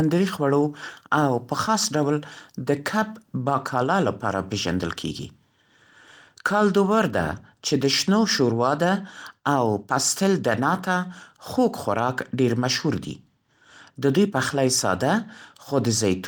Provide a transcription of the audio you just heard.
سمندري خوړو او پخ خاص ډول د کب «باکالا» لپاره پېژندل کېږي. «کالدو ورده» چې د شنو شوروا ده، او «پاستېل ده ناتا» خوږ خوراک ډېر مشهور دي. د دوی پخلی ساده، خو د زیتون